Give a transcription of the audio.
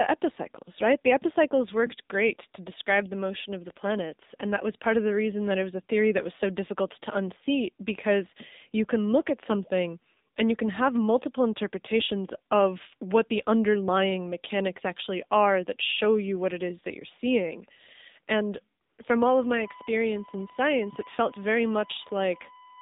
epicycles right the epicycles worked great to describe the motion of the planets and that was part of the reason that it was a theory that was so difficult to unseat because you can look at something and you can have multiple interpretations of what the underlying mechanics actually are that show you what it is that you're seeing and from all of my experience in science, it felt very much like,